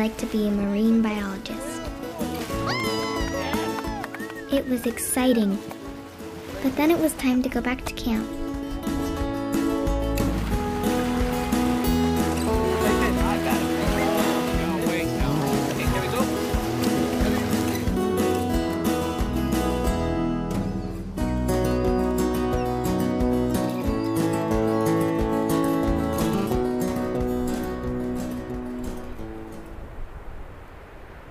like to be a marine biologist. It was exciting, but then it was time to go back to camp.